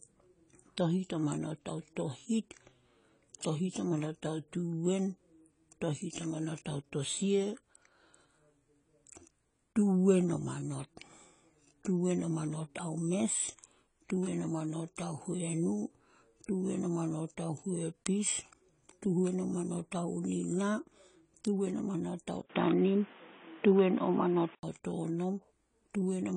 tohit o manot ao tohit, tohit o manot ao tuwen, tohit o manot ao tosia, tuwen o manot, tuwen o manot ao mes, tuwen o manot ao huenu, tuwen o manot ao huepis, tuwen o manot ao nina, tuwen o mmanot ao tanim, tuwen o manot ao tonom, tuwen o